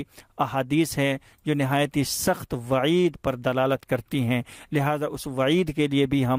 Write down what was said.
अहादीस हैं जो नहायती सख्त वईद पर दलालत करती हैं लिहाजा उस वईद के लिए भी हम